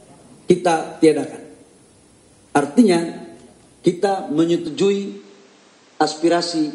kita tiadakan. Artinya kita menyetujui aspirasi